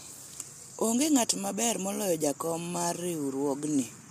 onge ng'at maber moloyo jakom mar riwruogni